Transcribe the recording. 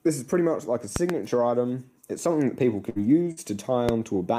this is pretty much like a signature item it's something that people can use to tie onto a